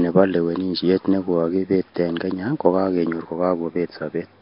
ne bo lewenisiet ne kobet eng Kenya kokinyor kagosirto